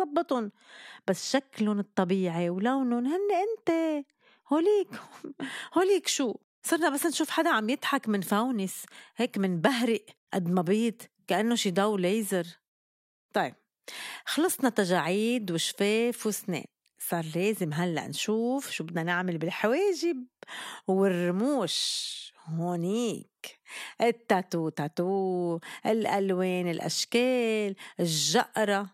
وبنظبطهم بس شكلهم الطبيعي ولونهم هن انت هوليك هوليك شو صرنا بس نشوف حدا عم يضحك من فاونس هيك من بهرق قد ما بيض كأنه شي ضو ليزر طيب خلصنا تجاعيد وشفاف وسنان صار لازم هلا نشوف شو بدنا نعمل بالحواجب والرموش هونيك التاتو تاتو الألوان الأشكال الجقرة